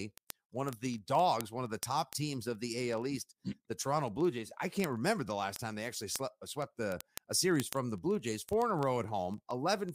one of the dogs, one of the top teams of the AL East, the Toronto Blue Jays. I can't remember the last time they actually slept, swept the a series from the Blue Jays. Four in a row at home, 11